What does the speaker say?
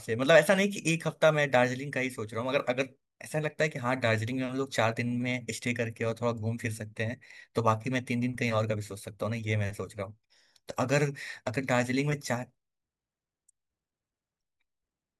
से मतलब ऐसा नहीं कि एक हफ्ता मैं दार्जिलिंग का ही सोच रहा हूँ अगर अगर ऐसा लगता है कि हाँ दार्जिलिंग में हम लोग चार दिन में स्टे करके और थोड़ा घूम फिर सकते हैं तो बाकी मैं तीन दिन कहीं और का भी सोच सकता हूँ ना ये मैं सोच रहा हूँ तो अगर अगर दार्जिलिंग में चार